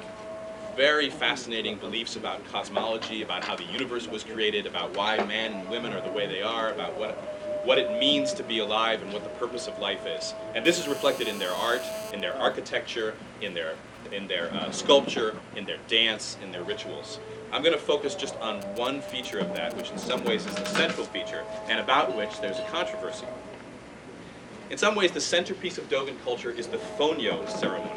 very fascinating beliefs about cosmology, about how the universe was created, about why men and women are the way they are, about what, what it means to be alive and what the purpose of life is. And this is reflected in their art, in their architecture, in their, in their uh, sculpture, in their dance, in their rituals. I'm going to focus just on one feature of that, which in some ways is the central feature, and about which there's a controversy. In some ways, the centerpiece of Dogon culture is the Fonio ceremony,